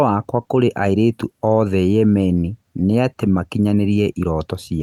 wakwa kũrĩ airĩtu othe Yemeni nĩatĩ makinyanĩrie irooto ciao.